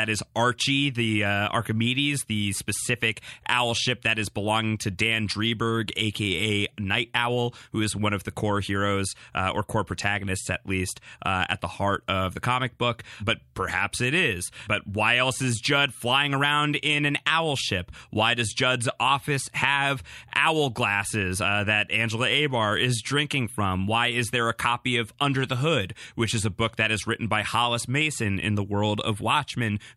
that is Archie, the uh, Archimedes, the specific owl ship that is belonging to Dan Dreiberg, aka Night Owl, who is one of the core heroes uh, or core protagonists, at least, uh, at the heart of the comic book. But perhaps it is. But why else is Judd flying around in an owl ship? Why does Judd's office have owl glasses uh, that Angela Abar is drinking from? Why is there a copy of Under the Hood, which is a book that is written by Hollis Mason in the world of of Watchmen,